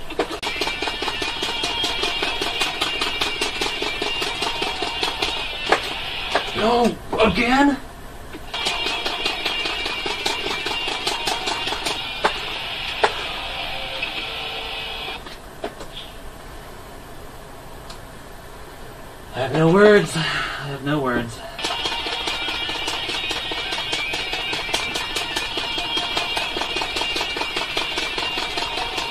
No, again? I have no words. I have no words.